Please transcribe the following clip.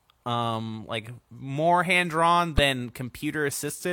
um, like more hand drawn than computer assisted,